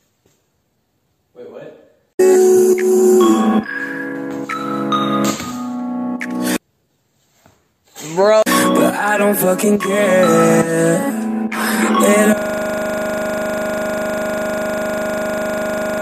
Wait, what? Bro. But I don't fucking care at